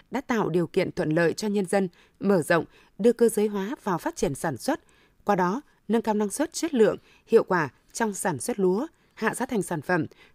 đã tạo điều kiện thuận lợi cho nhân dân mở rộng, đưa cơ giới hóa vào phát triển sản xuất, qua đó nâng cao năng suất, chất lượng, hiệu quả trong sản xuất lúa, hạ giá thành sản phẩm,